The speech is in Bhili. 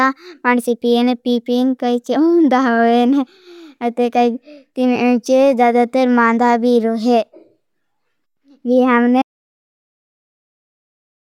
बाणचे। पियेने पीपीन कहें चे उन्दा होगेने। ते काजे तीना चे जादा तर माँधा भी रोहे। भी हामने